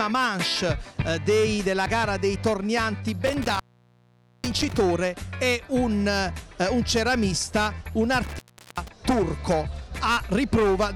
manche eh, dei, della gara dei tornianti vincitore è un, eh, un ceramista, un turco a riprova